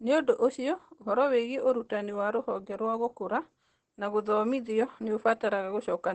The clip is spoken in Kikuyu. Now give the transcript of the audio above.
Nĩ ũndũ ũcio, ũhoro wĩgiĩ ũrutani wa Rũhonge rwa Gũkũra na Gũthomithio nĩ ũbataraga